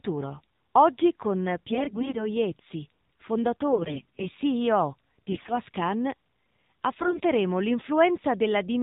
futuro. Oggi con Pier Guido Iezzi, fondatore e CEO di Swascan, affronteremo l'influenza della